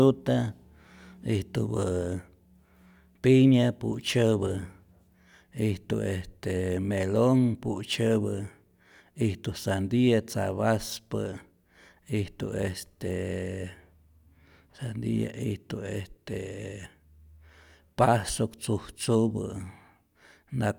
fruta ijtupä piña pu'tzyäpä', ijtu este melonh pu'tzyäpä, ijtu sandia tzapaspä, ijtu este sandia ijtu este pasok tzujtzupä,